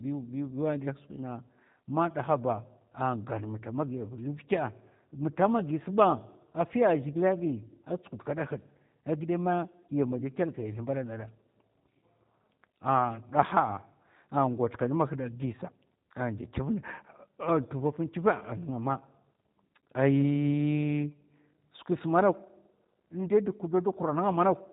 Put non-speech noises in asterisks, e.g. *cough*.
viw viw wa an ndèh skwi na, man ndaha ba a gan matamaghi va luvvita matamaghi sba a fya zhègilè bi, a tsudkada had a ghidè ma yam da tèlkya zlèbad ana ghada a ndaha a ngwad kan ma hda gisa an dè tuvèp ntuvè a nènga ma *hesitation* skwis madauk in ndèdi klokokur a nènga manok